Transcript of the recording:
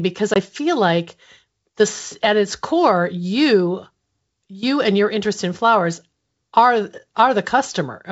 because I feel like this at its core, you you and your interest in flowers are are the customer. I